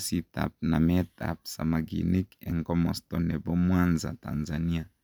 kasit ab namet ab samaginik en komosto nebo Mwanza, Tanzania.